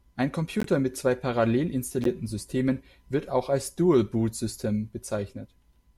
Ein Computer mit zwei parallel installierten Systemen wird auch als Dual-Boot-System bezeichnet.